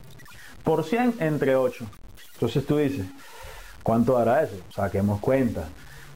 por 100 entre 8. Entonces tú dices, ¿cuánto dará eso? Saquemos cuenta.